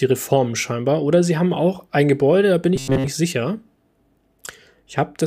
Reformen scheinbar. Oder sie haben auch ein Gebäude, da bin ich mir nicht sicher. Ich habe das